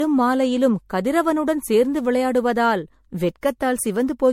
மாலையிலும் கதிரவனுடன் சேர்ந்து விளையாடுவதால், வெட்கத்தால் சிவந்து